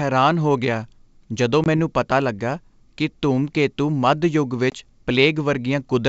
ਹੈਰਾਨ ਹੋ ਗਿਆ ਜਦੋਂ ਮੈਨੂੰ ਪਤਾ ਲੱਗਾ ਕਿ ਧੂਮਕੇਤੂ ਮੱਧ ਯੁੱਗ ਵਿਚ ਪਲੇਗ ਵਰਗੀਆਂ